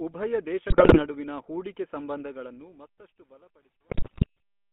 ಉಭಯ ದೇಶಗಳ ನಡುವಿನ ಹೂಡಿಕೆ ಸಂಬಂಧಗಳನ್ನು ಮತ್ತಷ್ಟು ಬಲಪಡಿಸುವ ಸಂಕಲ್ಪಇದೆ.